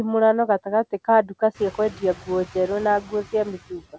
nditimũrano gatagatĩ ka nduka cia kwendia nguo njerũ na nguo cia mũtũmba.